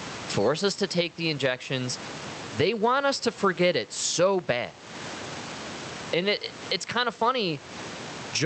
force us to take the injections. They want us to forget it so bad. And it, it's kind of funny.